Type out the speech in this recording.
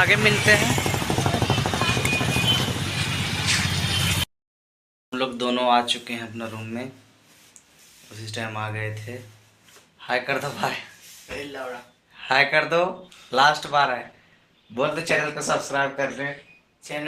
आगे मिलते हैं हम लोग दोनों आ चुके हैं अपना रूम में उसी टाइम आ गए थे हाय कर दो भाई हाय कर दो लास्ट बार है बोल दो चैनल को सब्सक्राइब कर लें चैनल